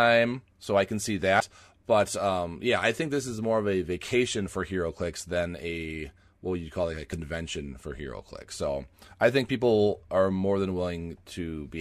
time, so I can see that. But um, yeah, I think this is more of a vacation for HeroClix than a what would you call it, a convention for HeroClix. So I think people are more than willing to be